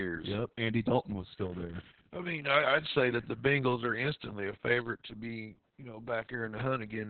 years. Yep, Andy Dalton was still there. I mean, I, I'd say that the Bengals are instantly a favorite to be, you know, back here in the hunt again